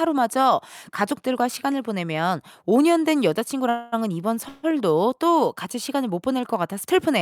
하루마저 가족들과 시간을 보내면 5년 된 여자친구랑은 이번 설도 또 같이 시간을 못 보낼 것 같아 슬프네요.